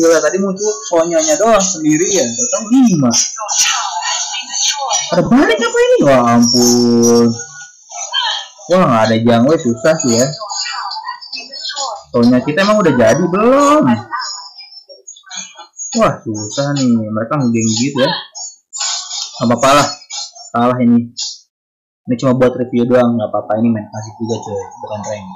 tadi muncul soalnya doang sendirian. tau lima. Terbalik apa ini? Wah ya ampun. Wah ya, nggak ada jangwe susah sih ya. Soalnya kita emang udah jadi belum? Wah susah nih. Mereka ngegeng gitu ya. Gak apa-apa Kalah ini. Ini cuma buat review doang, nggak apa-apa ini main kasih juga coy bukan rank.